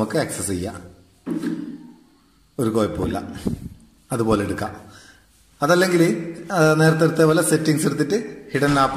നമുക്ക് ആക്സസ് ചെയ്യാം ഒരു കുഴപ്പമില്ല അതുപോലെ എടുക്കാം അതല്ലെങ്കിൽ നേരത്തെ എടുത്ത പോലെ സെറ്റിങ്സ് എടുത്തിട്ട് ഹിഡൻ ആപ്പ്